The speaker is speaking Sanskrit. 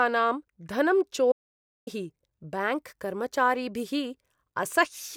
धनं चोरयद्भिः ब्याङ्क् कर्मचारिभिः